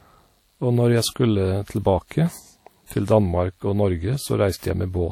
Og når jeg skulle tilbake til Danmark og Norge, så reiste jeg med båt.